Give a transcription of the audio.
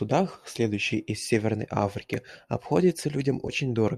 судах, следующих из Северной Африки, обходится людям очень дорого.